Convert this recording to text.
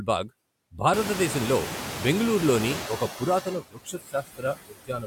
బాగ్ భారతదేశంలో బెంగళూరులోని ఒక పురాతన వృక్షశాస్త్ర ఉద్యానవనం.